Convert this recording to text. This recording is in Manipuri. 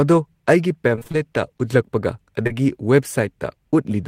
ꯑꯗꯣ ꯑꯩꯒꯤ ꯄꯦꯝꯐ꯭ꯂꯦꯠꯇ ꯎꯠꯂꯛꯄꯒ ꯑꯗꯒꯤ ꯋꯦꯕꯁꯥꯏꯠꯇ ꯎꯠꯂꯤꯗꯨꯒ